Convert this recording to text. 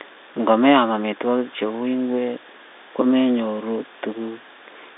Ngomeam amitwogik cheu ingwek komenyoru tuguk